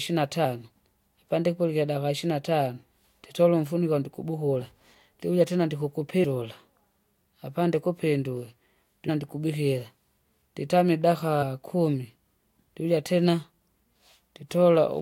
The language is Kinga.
ishina tano, ipandikule ikidaika ishinatano, nditole umfuniko ndikubukule, ndiuja tena ndikukupindula, apandikupindue, nduja tena ndikubikira, nditamye idaika kumi, ndiuja tena! nditola